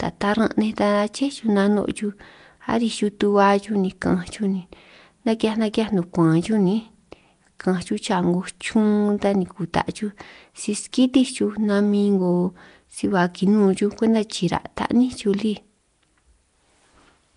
ta taran' nej tan aché nano' chuj arij chuj tu'ba chuj ni ka'anj chuj ni naki'hiaj naki'hiaj nukuan'anj chuj niínj, ka'anj chuj cha 'ngo chun ta ni kuta' chuj si-skitinj chuj na min 'ngo si ba kinun chuj kwenta chira' ta'ní chuj lí.